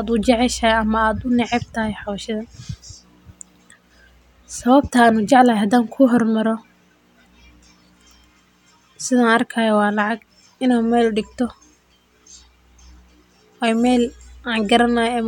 u jaceeshay amah u naceebtahay hooshan, sawabta u jeclahay handan ku hormaroh setha argakahayo wa lacag Ina meeldigtoh amelbaa garanayo